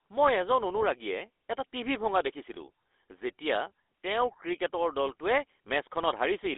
মই এজন অনুৰাগীয়ে এটা টিভি ভঙা দেখিছিলো যেতিয়া তেওঁৰ ক্ৰিকেটৰ দলটোৱে মেচখনত হাৰিছিল।